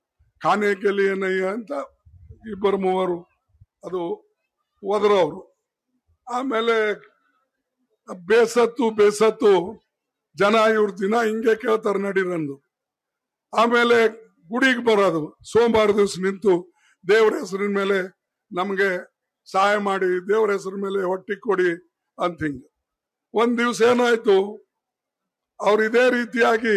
ಖಾನೆ ಏನಯ್ಯ ಅಂತ ಇಬ್ಬರು ಮೂವರು ಅದು ಹೋದರು ಅವರು ಆಮೇಲೆ ಬೇಸತ್ತು ಬೇಸತ್ತು ಜನ ಇವ್ರು ದಿನ ಹಿಂಗೆ ಕೇಳ್ತಾರೆ ನಡೀರಂದು ಆಮೇಲೆ ಗುಡಿಗೆ ಬರೋದು ಸೋಮವಾರ ದಿವಸ ನಿಂತು ದೇವ್ರ ಹೆಸರಿನ ಮೇಲೆ ನಮಗೆ ಸಹಾಯ ಮಾಡಿ ದೇವ್ರ ಹೆಸರ ಮೇಲೆ ಹೊಟ್ಟೆ ಕೊಡಿ ಅಂತ ಹಿಂಗೆ ಒಂದು ದಿವಸ ಏನಾಯಿತು ಅವ್ರು ಇದೇ ರೀತಿಯಾಗಿ